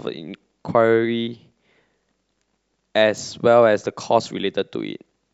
inquiry as well as the cost related to it